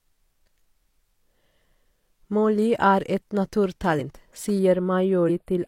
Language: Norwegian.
Molly er et naturtalent, sier Maioli til